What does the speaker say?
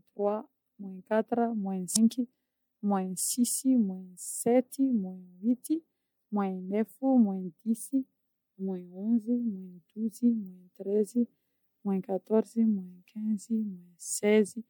trois, moins quatre, moins cinq, moins six, moins sept, moins huit, moins neuf, moins dix, moins onze, moins douze, moins treize, moins quatorze, moins quinze, moins seize,